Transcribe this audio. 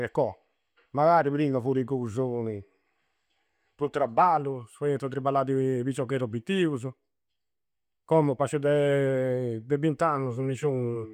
che commu. Magari prima fudi prusu mì pru traballu. Dus fadianta triballai de piccioccheddu pittiusu. Commu pasci de de bint'annusu nisciu